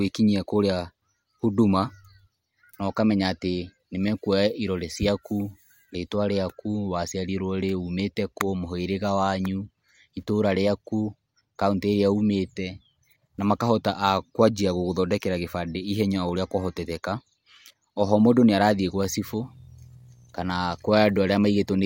gwĩkinyia kũrĩa huduma no ũkamenya atĩ nĩ mekũoya irore ciaku, ritwa rĩaku, waciarirwo rĩ, ũmĩte kũ, mũhĩrĩga wanyu, itũra rĩakũ, kauntĩ irĩa ũmĩte na makahota akwanjia gũgũthondekera gĩbandĩ ihenya oũrĩa kwahotekeka. Oho mũndũ nĩarathiĩ gwa cibũ, kana kwa andũ arĩa maigĩtwo nĩ